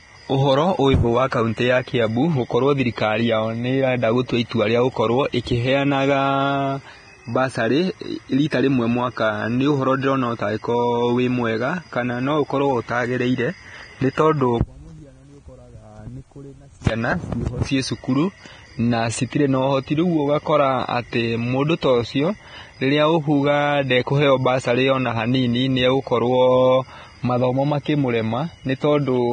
Ũhoro ũyũ wa kauntĩ ya Kiambu, gũkorwo thirikari yao nĩ ĩrenda gũtua itua rĩa gũkorwo ĩkĩheanaga mbacarĩ, riita rĩmwe mwaka nĩ ũhoro ndĩrona ũtangĩkorwo wĩ mwega, kana no ũkorwo ũtagĩrĩire. Nĩ tondũ kwa mũhiano nĩ ũkoraga nĩ kũrĩa na ciana, ciĩho ciĩ cukuru, na citirĩ na ũhoti, rĩu ũgakora atĩ mũndúũta ũcio, rĩrĩa ũkuga ndekũheeo mbacarĩ ona hanini, nĩ egũkorwo mathomo makĩmũrema, nĩ tondũ